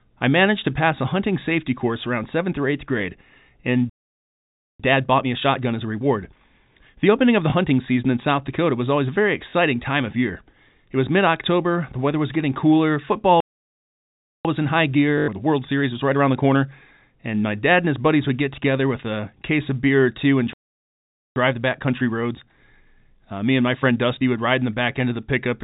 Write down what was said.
I managed to pass a hunting safety course around 7th or 8th grade, and Dad bought me a shotgun as a reward. The opening of the hunting season in South Dakota was always a very exciting time of year. It was mid October, the weather was getting cooler, football was in high gear, or the World Series was right around the corner, and my dad and his buddies would get together with a case of beer or two and drive the back country roads. Uh, me and my friend Dusty would ride in the back end of the pickup